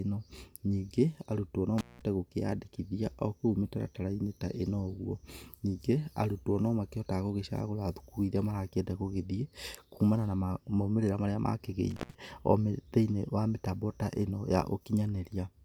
ĩno, ningĩ arutwo no mahote kũiandĩkithia o kũu mĩtaratara-inĩ ta ĩno ũgũo, ningĩ arutwo no makĩhotaga gũgĩcagũra thukuru irĩa marakĩenda gũgĩthiĩ, kumana na maumĩrĩra marĩa akĩgĩire thĩiniĩ wa mĩtambo ta ĩno ya ũkinyanĩria.